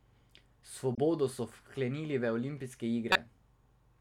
Svobodo so vklenili v olimpijske verige.